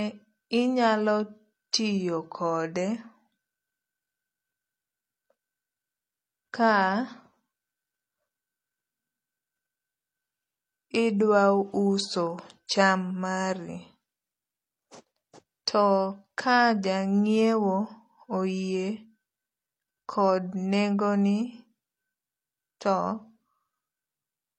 inyalo tiyo kode ka idwa uso cham mari. To ka jang'iewo oyie kod nengo ni to